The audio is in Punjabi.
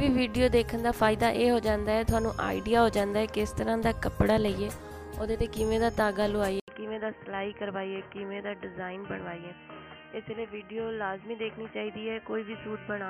ਵੀ ਵੀਡੀਓ ਦੇਖਣ ਦਾ ਫਾਇਦਾ ਇਹ ਹੋ ਜਾਂਦਾ ਹੈ ਤੁਹਾਨੂੰ ਆਈਡੀਆ ਹੋ ਜਾਂਦਾ ਹੈ ਕਿਸ ਤਰ੍ਹਾਂ ਦਾ ਕੱਪੜਾ ਲਈਏ ਉਹਦੇ ਤੇ ਕਿਵੇਂ ਦਾ ਤਾਗਾ ਲਵਾਈਏ ਕਿਵੇਂ ਦਾ ਸਲਾਈ ਕਰਵਾਈਏ ਕਿਵੇਂ ਦਾ ਡਿਜ਼ਾਈਨ ਬਣਵਾਈਏ ਇਸ ਲਈ ਵੀਡੀਓ ਲਾਜ਼ਮੀ ਦੇਖਣੀ ਚਾਹੀਦੀ ਹੈ ਕੋਈ ਵੀ ਸੂਟ ਬਣਾਉਣ